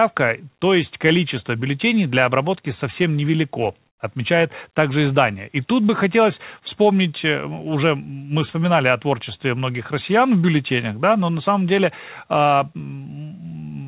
явка, то есть количество бюллетеней для обработки совсем невелико отмечает также издание. И тут бы хотелось вспомнить, э, уже мы вспоминали о творчестве многих россиян в бюллетенях, да, но на самом деле а,